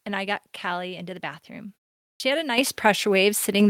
and I got Callie into the bathroom. She had a nice pressure wave sitting